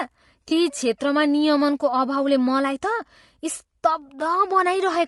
केही क्षेत्रमा नियमनको अभावले मलाई त स्तब्ध बनाइरहेको